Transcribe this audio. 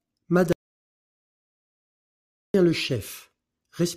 Madara, le chef, respecté